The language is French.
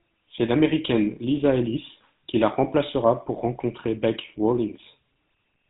C'est l'Américaine Lisa Ellis qui la remplacera pour rencontrer Bec Rawlings.